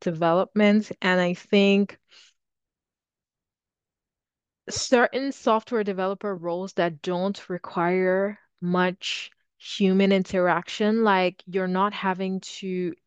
development, and I think certain software developer roles that don't require much human interaction, like you're not having to